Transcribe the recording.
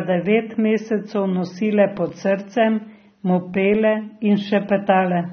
devet mesecev nosile pod srcem, mu pele in šepetale.